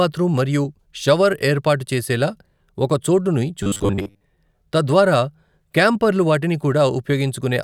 bathroom మరియు shower ఏర్పాటు చేసేలా ఒక చోటుని చూసుకోండి, తద్వారా క్యాంపర్లు వాటిని కూడా ఉపయోగించుకునే